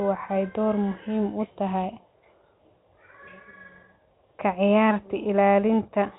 wexee door muhiim utahay, kaciyartaa, ilalinta